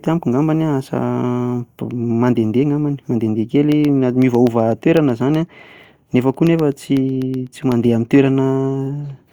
amiko angambany an asa mandende angambany, miovaova toerana izany an, nefa koa anefa tsy mandeha amin'ny toerana